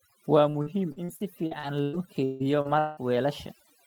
Waa muhiim in si fiican loo kaydiyo malab weelasha